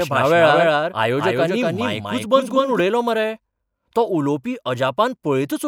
भाशणावेळार आयोजकांनी मायकूच बंद करून उडयलो मरे, तो उलोवपी अजापान पळयतच